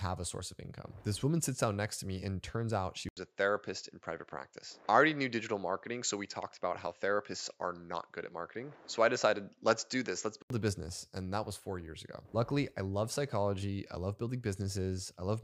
have a source of income. This woman sits down next to me and turns out she was a therapist in private practice. I already knew digital marketing, so we talked about how therapists are not good at marketing. So I decided, let's do this, let's build a business. And that was four years ago. Luckily, I love psychology, I love building businesses, I love